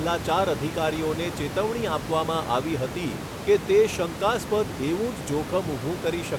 ચાર અધિકારીઓને ચેતવણી આપવામાં આવી હતી કે તે શંકાસ્પદ એવું જ જોખમ ઊભું કરી